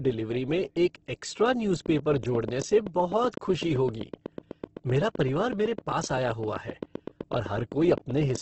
Delivery में एक extra newspaper जोड़ने से बहुत खुशी होगी! मेरा परिवार मेरे पास आया हुआ है और हर कोई अपने हिसाब